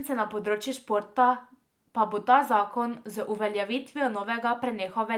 na področju športa pa bo ta zakon z uveljavitvijo novega prenehal